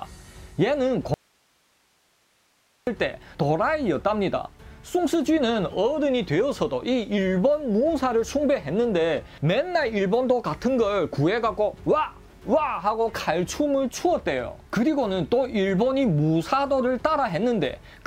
얘는 때 도라이였답니다. 숭스쥐는 어른이 되어서도 이 일본 무사를 숭배했는데 맨날 일본도 같은 걸 구해갖고 와! 와! 하고 칼춤을 추었대요. 그리고는 또 일본이 무사도를 따라 했는데